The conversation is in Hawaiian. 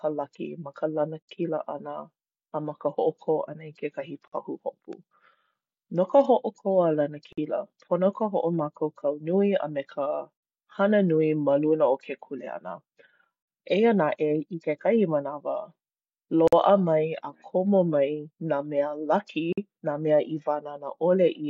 ka laki ma ka lanakila ʻana a ma ka hoʻokō ʻana i kekahi pahuhopu. No ka hoʻokō a lanakila, pono ka hoʻomākaukau nui a me ka hana nui ma luna o ke kuleana. Eia naʻe, i kekahi manawa, loaʻa mai a komo mai nā mea laki, nā mea i wānana ʻole